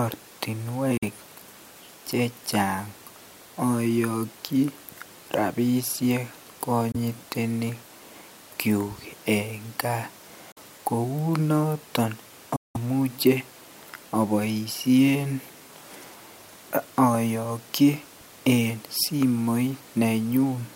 ortinwek chechang oyokyi rabishek konyitenikyuk en kaa, kounoton amuche oboishen oyokyi en simoit nenyun